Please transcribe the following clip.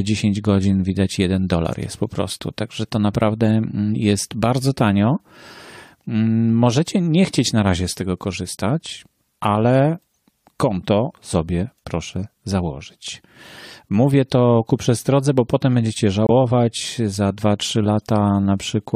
10 godzin widać 1 dolar jest po prostu. Także to naprawdę mm, jest bardzo tanio. Mm, możecie nie chcieć na razie z tego korzystać, ale konto sobie proszę założyć. Mówię to ku przestrodze, bo potem będziecie żałować za 2-3 lata na przykład,